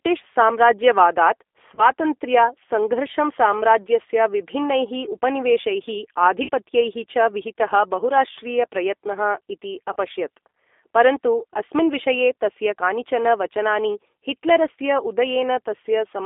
British साम्राज्यवादात् स्वातन्त्र्या सङ्घर्षं साम्राज्यस्य विभिन्नैः उपनिवेशैः, आधिपत्यैः च विहितः बहुराष्ट्रिय प्रयत्नः इति अपश्यत्, परन्तु अस्मिन् विषये तस्य कानिचन वचनानि हिट्लरस्य उदयेन तस्य